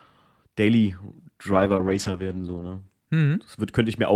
Daily, Driver-Racer werden, so, ne? Mhm. Das wird, könnte ich mir auch